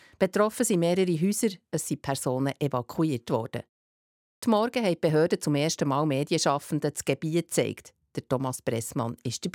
Betroffen sind mehrere Häuser, es sind Personen evakuiert worden. Heute Morgen haben die Behörden zum ersten Mal Medienschaffenden das Gebiet gezeigt. Der Thomas Pressmann war dabei.